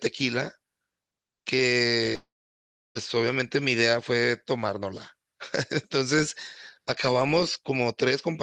tequila que, pues obviamente mi idea fue tomárnosla. Entonces acabamos como tres